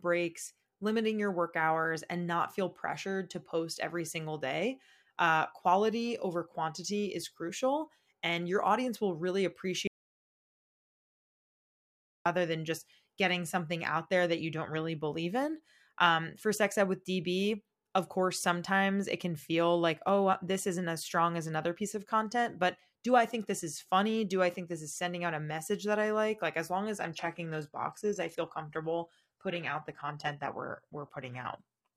breaks, limiting your work hours, and not feel pressured to post every single day. Uh, quality over quantity is crucial. And your audience will really appreciate rather than just getting something out there that you don't really believe in. Um, for sex ed with DB, of course, sometimes it can feel like, oh, uh, this isn't as strong as another piece of content, but do I think this is funny? Do I think this is sending out a message that I like? Like as long as I'm checking those boxes, I feel comfortable putting out the content that we're we're putting out.